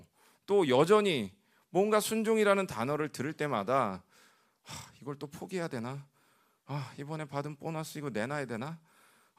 또 여전히 뭔가 순종이라는 단어를 들을 때마다 아, 이걸 또 포기해야 되나? 아, 이번에 받은 보너스 이거 내놔야 되나?